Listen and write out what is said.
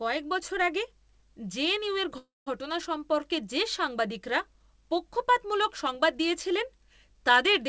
কয়েক বছর আগে জেএনইউর ঘটনা সম্পর্কে যে সাংবাদিকরা পক্ষপাতমূলক সংবাদ দিয়েছিলেন, তাদের